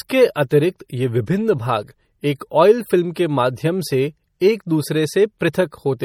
इसके अतिरिक्त ये विभिन्न भाग एक आयॅल फ़िल्म के माध्यम से एक दूसरे से पृथक होते